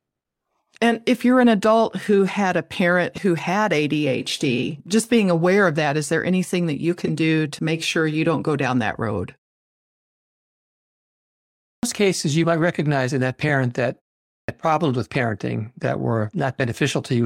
And if you're an adult who had a parent who had ADHD, just being aware of that, is there anything that you can do to make sure you don't go down that road? those cases, you might recognize in that parent that had problems with parenting that were not beneficial to you